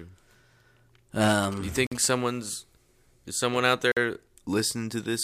Um, you think someone's is someone out there listening to this